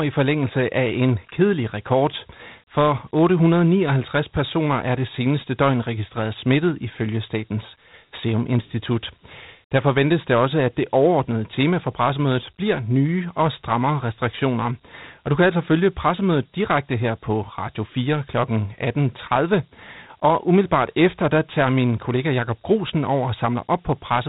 i forlængelse af en kedelig rekord. For 859 personer er det seneste døgn registreret smittet ifølge Statens Serum Institut. Der forventes det også, at det overordnede tema for pressemødet bliver nye og strammere restriktioner. Og du kan altså følge pressemødet direkte her på Radio 4 kl. 18.30. Og umiddelbart efter, der tager min kollega Jakob Grusen over og samler op på pressemødet